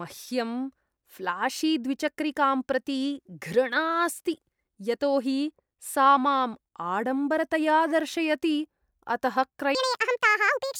मह्यं ऴ्लाशीद्विचक्रिकां प्रति घृणा अस्ति यतोहि सा मां आडंबरतया दर्शयति, अतः क्रयणे अहं ताः उपेक्षे।